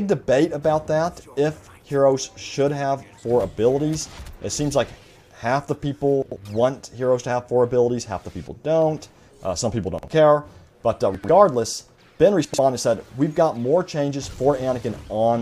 debate about that, if heroes should have four abilities. It seems like half the people want heroes to have four abilities, half the people don't. Uh, some people don't care. But uh, regardless, Ben responded and said, We've got more changes for Anakin on